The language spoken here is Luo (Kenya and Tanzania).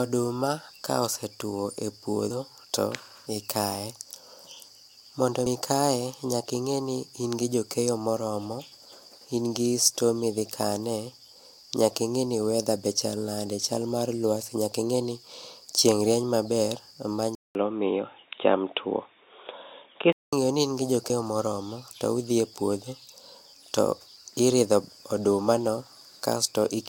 Oduma ka osetwo e puodho to okaye. Mondo omi kaye, nyaka ing'e ni in gi jokeyo moromo, in gi store midhi kanee. Nyaka ing'i ni weather be chal nade, chal mar lwasi, nyaka ing'i ni chieng' rieny maber manyalo miyo cham tuwo. Kiseng'iyo ni in gi jokeyo moromo to udhi e puodho, to iridho oduma no to